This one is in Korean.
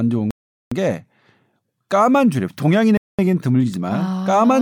좋은 게 까만 줄이 동양인에겐 드물지만 아~ 까만